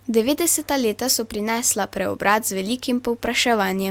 Devetdeseta leta so prinesla preobrat z velikim povpraševanjem.